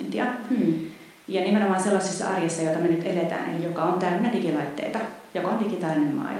Hmm. Ja nimenomaan sellaisessa arjessa, jota me nyt eletään, eli joka on täynnä digilaitteita, joka on digitaalinen maailma.